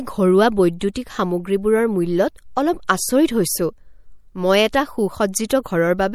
ঘৰুৱা বৈদ্যুতিক সামগ্ৰীবোৰৰ মূল্যত অলপ আচৰিত হৈছোঁ, মই এটা সুসজ্জিত ঘৰৰ বাবে